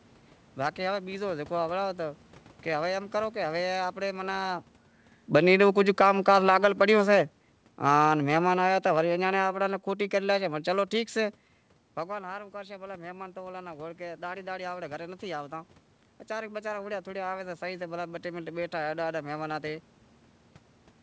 باقی بیزو جیکو ہنبھڑائو کی کام کرو ہوے ای آنپڑے ماناں بنی رو بھی کجھ کام کار لاگل پڑیو سے آن مہمان آیا ہتا ایئاں پنڑ امیں کھوٹی کرے لاشیا سے پر چلو ٹھیک سے بھگوان ہاروں کرشے بھلا مہمان تو دہاڑی دہاڑی تو امارے گھریں نتھی آوتاں پچارے پچارے اڑیا تھڑیا آویں تا بے تے منٹ بیٹھیا